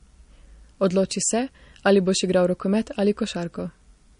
Odloči se, ali boš igral rokomet ali košarko.